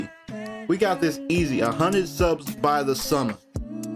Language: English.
We got this easy. A 100 subs by the summer. But